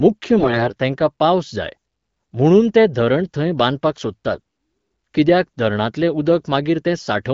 मुख्य म्हळ्यार तेंकां पावस जाय. म्हुणून ते धरण थंय बांदपाक सोदतात. कित्याक, धरणांतलें उदक मागीर ते सांठोवन